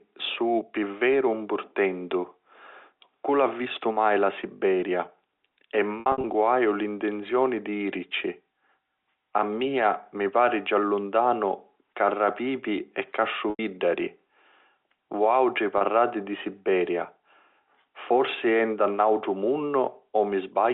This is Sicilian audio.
sunnu pi veru un purtentu. Cu' l'ha' vistu mai la Siberia e mancu haiu ntinzioni di jirici. A mia mi pari giù luntanu Carrapipi e Castruviddari, vuatri parrati di Siberia. Forsi è nta nàutru munnu o mi sbagghiu?